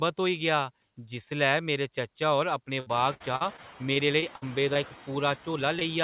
चंभत होई गेआ जिसलै मेरे चाचा होर अपने बागै चा मेरे लेई अंबें दा इक पूरा झोला लेई